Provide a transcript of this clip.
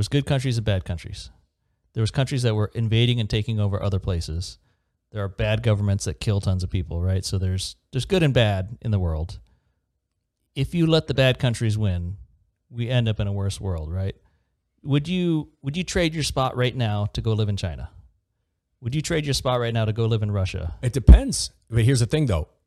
was good countries and bad countries. There was countries that were invading and taking over other places. There are bad governments that kill tons of people, right? So there's there's good and bad in the world. If you let the bad countries win, we end up in a worse world, right? Would you would you trade your spot right now to go live in China? Would you trade your spot right now to go live in Russia? It depends. But here's the thing, though.